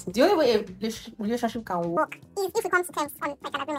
The only way a relationship can work is if we come to terms on like an agreement.